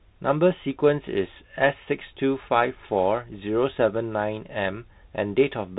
Number sequence IS S six two five four Zero seven nine M and Date of